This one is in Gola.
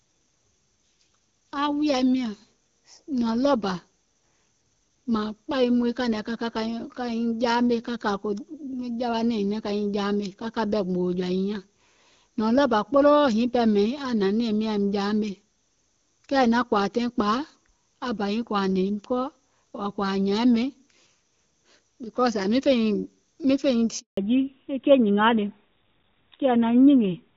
Aŋ wùìyaim nyàŋ nɔ̀ɔŋ ɗɔɔ bà mȧȧŋ kpȧyim wii kȧìŋ nɛ ka ka ka nyiŋ jaamè ka kȧ jawa nɛ̀ɛ̀ŋ nyiŋ niìŋ ka nyiŋ jaamè, ka kȧ bɛ̀ gbòò jɔ̀ȧ nyiŋ nyȧŋ, è nɔ̀ɔŋ ɗɔɔ bȧ kpoloo hiŋ pɛɛ mɛ̀iŋ aŋ hnȧŋ nɛ̀ɛ̀ŋ miìŋ aim jaamè, kɛɛ è naȧŋ kòȧ taìŋ kpȧa kòò ȧŋ hnèm kɔɔ ɔ̀ɔ̀ kòò ȧŋ nyȧȧìm ɓɛìŋ, because miŋ fè nyiŋ jii keì nyìngaà le, keìɛ naŋ nyìngè,